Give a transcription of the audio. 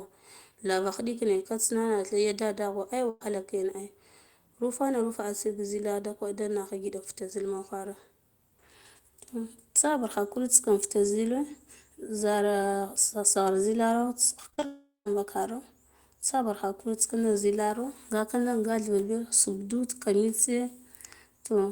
lara khidirkine ka tsinane ya da daho ai wahalak ina ai rufane rufa airi zila da kwa da nagha ngiɗa fats zila ma khwara to tsabar hankwits ka infuts zile zira saghar zilara insi khikir invaka o tsiber hakuri tsikince, za zilero nga, kinda galva biya sukdu ka mitse to